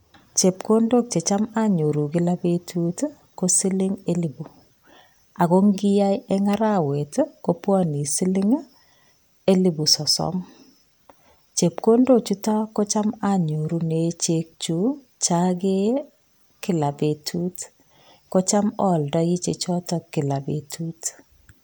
Chepkondok che cham anyoru kila petut, ko siling elepu ako nkiai eng arawet, kopwone siling elepu sosom. Chepkondochuto kocham anyorune chekchu, chakee kila petut. Kocham aaldoi chechoto kila petut.